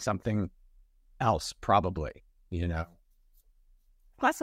something else, probably, you know.